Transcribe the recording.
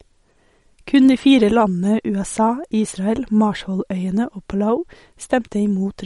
Kun de fire landene USA, Israel, Marshalløyene og Palau stemte imot